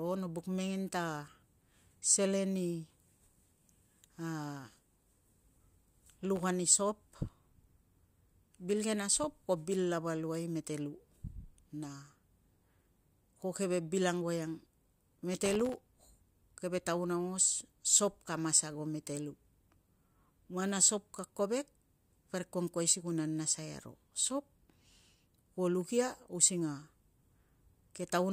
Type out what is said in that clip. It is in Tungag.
no buk mengen ta selen i luk ani sop. Bil ke na sop ko bil lava luai mete lu, na ko keve bil ang voiang mete lu keve taun aongos sop ka mas ago mete lu. Man a sop ka kovek, parik kua angkuai si nanasai aro, sop kuo luk ia using a ke taung